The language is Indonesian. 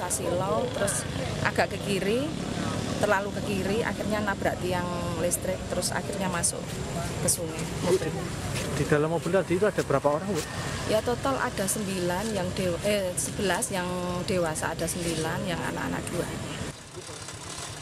silau, terus agak ke kiri, terlalu ke kiri akhirnya nabrak tiang listrik terus akhirnya masuk ke sungai Di dalam mobil tadi itu ada berapa orang Bu? Ya total ada sembilan yang dewa, eh 11 yang dewasa ada sembilan yang anak-anak dua.